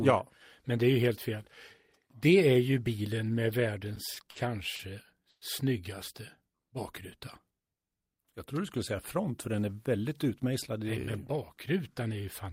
ja. men det är ju helt fel. Det är ju bilen med världens kanske snyggaste bakruta. Jag tror du skulle säga front för den är väldigt utmejslad. I... Nej, men bakrutan är ju